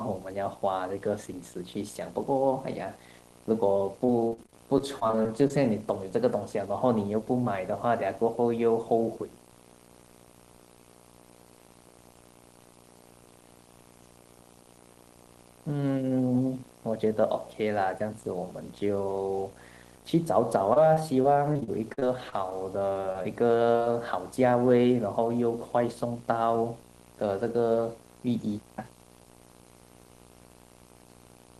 后我们要花这个心思去想。不过，哎呀，如果不不穿，就像你懂有这个东西啊，然后你又不买的话，等下过后又后悔。嗯，我觉得 OK 啦，这样子我们就去找找啊，希望有一个好的一个好价位，然后又快送到的这个浴衣。